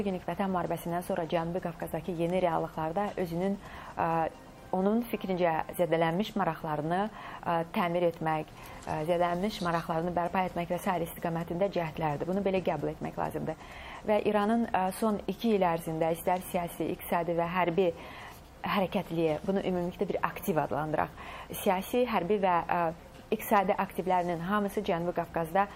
günlük Vətən müharibəsindən sonra Cənubi Qafqazdakı yeni reallıqlarda özünün e, onun fikrincə zədələnmiş maraqlarını e, təmir etmək, e, zədələnmiş maraqlarını bərpa etmək və s. istiqamətində cəhdlərdir. Bunu belə qəbul etmək lazımdır. Və İranın son iki il ərzində istər siyasi, iqtisadi və hərbi hərəkətliyə, bunu ümumilikdə bir aktiv adlandıraq, siyasi, hərbi və iqtisadi aktivlərinin hamısı Cənubi Qafqazda